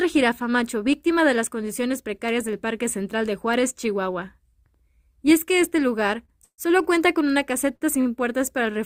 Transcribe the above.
jirafa macho víctima de las condiciones precarias del Parque Central de Juárez, Chihuahua. Y es que este lugar solo cuenta con una caseta sin puertas para el